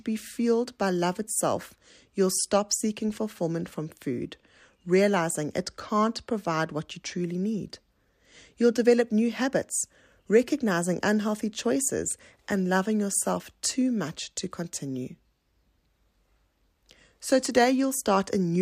be fueled by love itself, you'll stop seeking fulfillment from food, realizing it can't provide what you truly need. You'll develop new habits, recognizing unhealthy choices and loving yourself too much to continue. So, today you'll start a new